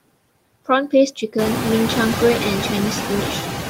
Prawn Paste Chicken Min Chiang Kueh and Chinese Spinach